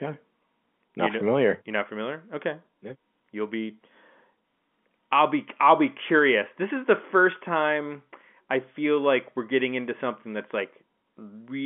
okay. Not you're familiar. you're not familiar? Okay. Yeah. You'll be I'll be I'll be curious. This is the first time I feel like we're getting into something that's like really